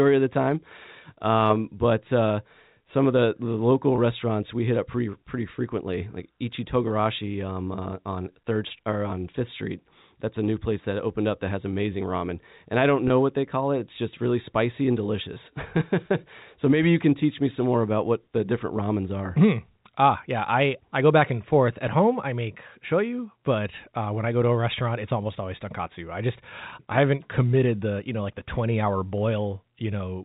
of the time. Um, but uh, some of the, the local restaurants we hit up pretty pretty frequently, like Ichi Togarashi um, uh, on Third or on Fifth Street. That's a new place that opened up that has amazing ramen, and I don't know what they call it. It's just really spicy and delicious. so maybe you can teach me some more about what the different ramens are. Mm-hmm. Ah, yeah. I, I go back and forth. At home, I make shoyu, but uh, when I go to a restaurant, it's almost always tonkatsu. I just I haven't committed the you know like the twenty hour boil you know,